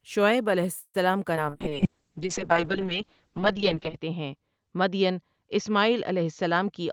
شعیب علیہ سلام کا نام ہے جسے بائبل میں مدین کہتے ہیں مدین اسماعیل علیہ سلام کی